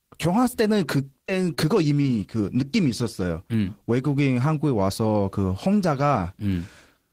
때는 그땐 그거 이미 그 느낌이 있었어요. 음. 외국인 한국에 와서 그 혼자가 음.